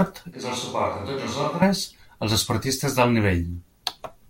és el suport, en tots els ordres, als esportistes d'alt nivell.